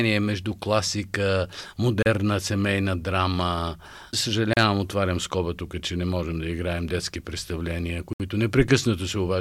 между класика, модерна семейна драма. Съжалявам, отварям скоба тук, че не можем да играем детски представления, които непрекъснато се обаждат